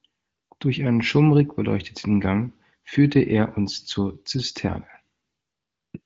Durch einen schummrig beleuchteten Gang führte er uns zur Zisterne.